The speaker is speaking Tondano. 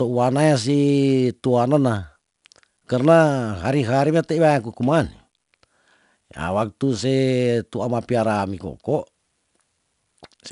wana ya si tuanena karna hari hari ngate wea kukuman awaktu se tuama piaraan ni koikou